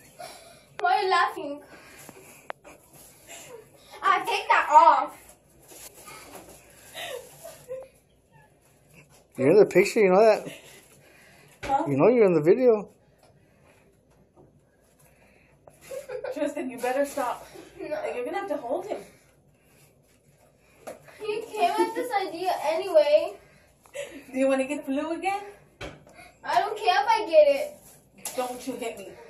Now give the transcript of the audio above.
Why are you laughing? I take that off. You're in the picture, you know that? Huh? You know you're in the video. Tristan, you better stop. No. You're gonna have to hold him. idea anyway. Do you want to get flu again? I don't care if I get it. Don't you hit me.